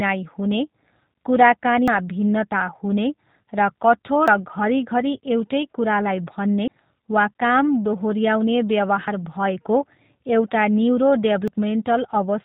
हुने, कुराकानीमा भिन्नता हुने र कठोर र घरी घरी एउटै कुरालाई भन्ने वा काम दोहोऱ्याउने व्यवहार भएको एउटा न्युरोडेभलपमेन्टल